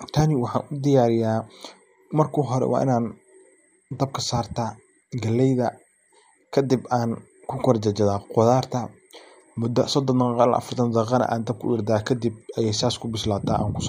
Tani waxaan u diyaariya marka hore waa inaan dabka sarta galayda kadib aan ku kor jarjara qudarta mudo sodon daqiiqo ila afartan daqiiqana aan dabka u yara daaya kadib ayay sas ku bislaata aan ku